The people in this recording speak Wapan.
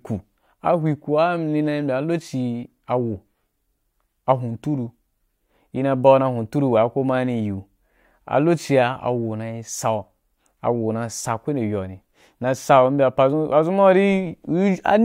hwiku a m na yi mbya a lokoci a wo a hunturu, i na yi ba gu dan ra a hunturu wa kowaní pa ma ri yi gu, a lokoci wa a wo na yi sa wu, a wo na yi sa kowani yo ani, na’i sa u ri mbya padʒu, padʒun ma uri ri andi